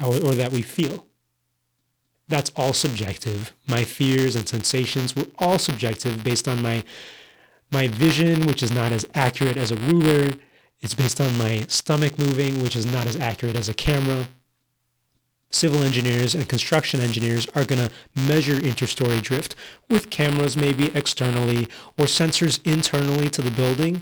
or, or that we feel? That's all subjective. My fears and sensations were all subjective based on my my vision, which is not as accurate as a ruler. It's based on my stomach moving, which is not as accurate as a camera civil engineers and construction engineers are going to measure interstory drift with cameras, maybe externally, or sensors internally to the building